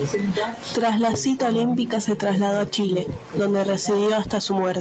Tras la cita olímpica se trasladó a Chile, donde residió hasta su muerte.